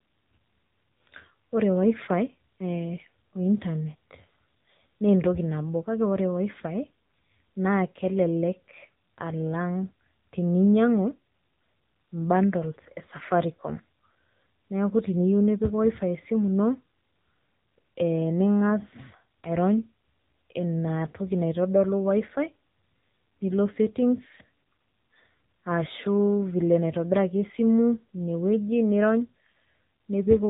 Wore wifi , eeh oointanet naa entoki nabo, kake wore wifi naa kelelek alang teninyiangu imbandols le safaricom, neeku teniyieu nipik wifi esimu ino, eh ningas airony ina toki naitodolu wifi nilo settings ashu vile naitobiraki esimu, inie woji niirony, nipik